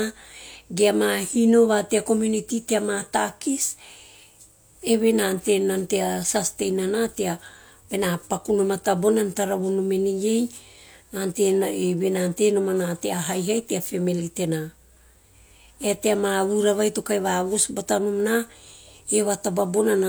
ge a hino va tea community teama takis eve na ante nan te sustain ana tea bena pakunom a tabaa bona ena na tava vonom enei eve na ante nom ana tea haihai tea family tena, ae teama vura ai to kahi vavos batanom na eve a taba bona enana